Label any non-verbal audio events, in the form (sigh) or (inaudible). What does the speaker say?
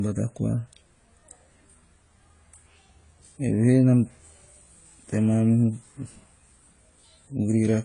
bata koa. (hesitation) Eve he tea mamihu vuri